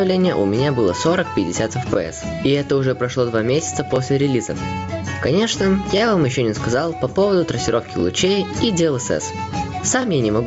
обновления у меня было 40-50 FPS, и это уже прошло 2 месяца после релиза, Конечно, я вам еще не сказал по поводу трассировки лучей и DLSS. Сам я не могу